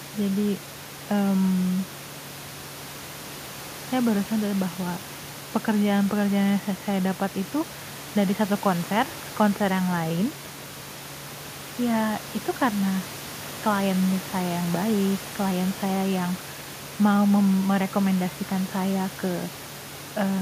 Jadi um, saya baru sadar bahwa pekerjaan-pekerjaan yang saya, saya dapat itu dari satu konser ke konser yang lain. Ya, itu karena kliennya saya yang baik, klien saya yang mau merekomendasikan saya ke